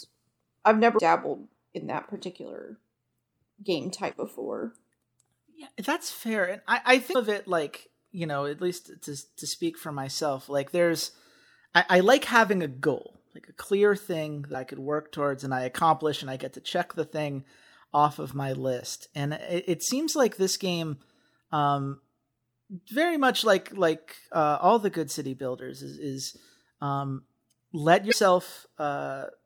I've never dabbled in that particular game type before. Yeah, that's fair. And I, I think of it, like, you know, at least to, to speak for myself, like, there's, I, I like having a goal, like a clear thing I could work towards and I accomplish and I get to check the thing off of my list. And it, it seems like this game, um, very much like like uh, all the good city builders is, is um, let yourself uh,